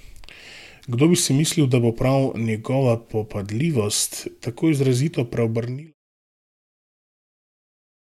Kdo bi si mislil, da bo prav njegova popadljivost tako izrazito preobrnila potek dogodkov.